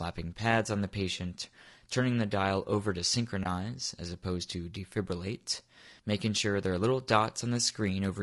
slapping pads on the patient, turning the dial over to synchronize as opposed to defibrillate, making sure there are little dots on the screen over